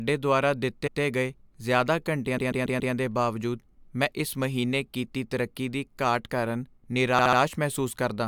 ਦੁਆਰਾ ਦਿੱਤੇ ਗਏ ਜ਼ਿਆਦਾ ਘੰਟਿਆਂ ਦੇ ਬਾਵਜੂਦ ਮੈਂ ਇਸ ਮਹੀਨੇ ਕੀਤੀ ਤਰੱਕੀ ਦੀ ਘਾਟ ਕਾਰਨ ਨਿਰਾਸ਼ ਮਹਿਸੂਸ ਕਰਦਾ